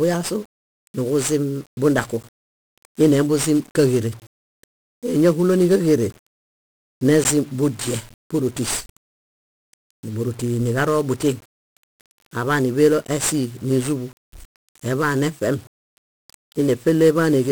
buyasu, niġuzim bundaku, íi nembuzim káġeren. Éñahulo níġaġeren, nizim budie bórotis. Bórotii niġaro butieŋ, aḃa níḃelo esii nízuḃu, eḃaan neṗem, íneṗelo eḃaan éġes